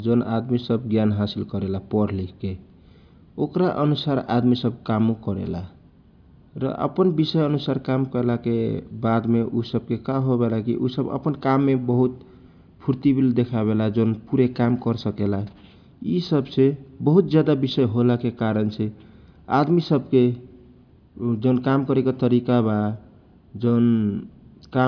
जौन आदमी ज्ञान हासिल करेला पढलिख के ओकरा अनुसार आदमी कामो करेला र अपन बिषय अनुसार काम कएलाको वादने उ सव का होवेला । अपन काम सब ने फूर्ति भी देखावेला जौनपुरे काम कर सकेला यि सबसे ज्यादा विषय होला के कारण से आदमी सब के जौन काम करेके तरिका बा जौन कामो